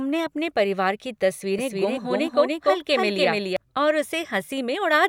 तुमने अपने परिवार की तस्वीरें गुम होने को हल्के में लिया और उसे हँसी में उड़ा